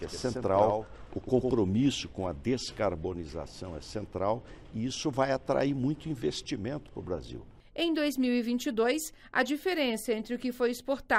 é central, o compromisso com a descarbonização é central e isso vai atrair muito investimento para o Brasil. Em 2022, a diferença entre o que foi exportado